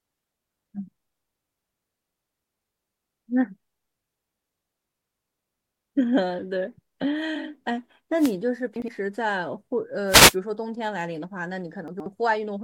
那对，哎，那你就是平时在户呃，比如说冬天来临的话，那你可能就户外运动会